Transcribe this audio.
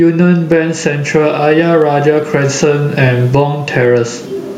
Union Bank Centre Ayer Rajah Crescent and Bond Terrace